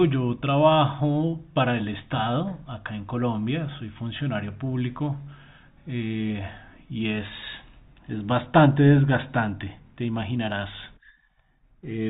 yo trabajo para el Estado acá en Colombia, soy funcionario público eh, y es, es bastante desgastante, te imaginarás. Eh,